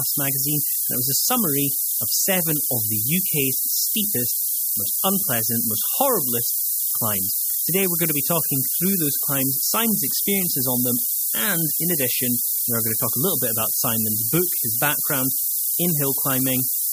Plus magazine, and it was a summary of seven of the UK's steepest, most unpleasant, most horriblest climbs. Today, we're going to be talking through those climbs, Simon's experiences on them, and in addition, we are going to talk a little bit about Simon's book, his background in hill climbing,